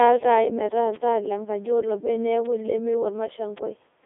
iltaai metaa iltaa lenkaji olopeny neeku ilemua olmashungwai